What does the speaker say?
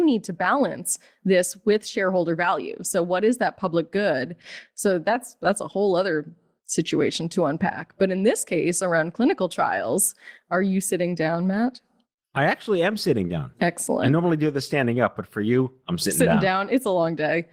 need to balance this with shareholder value. So what is that public good? So that's that's a whole other situation to unpack. But in this case around clinical trials, are you sitting down, Matt? I actually am sitting down. Excellent. I normally do the standing up, but for you, I'm sitting, sitting down. down. It's a long day.